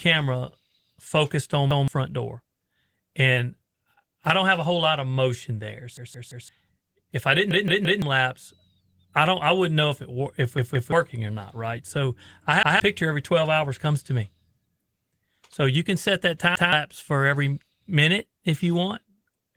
camera focused on my front door, and I don't have a whole lot of motion there. So if I didn't have time lapse, I don't. I wouldn't know if it were if it was working or not. Right. So I have a picture every twelve hours comes to me. So you can set that time lapse for every minute if you want